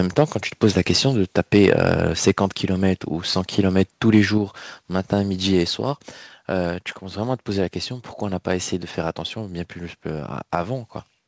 même temps, quand tu te poses la question de taper euh, 50 kilomètres ou 100 kilomètres tous les jours, matin, midi et soir, euh, tu commences vraiment à te poser la question pourquoi on n'a pas essayé de faire attention bien plus euh, à- avant, quoi.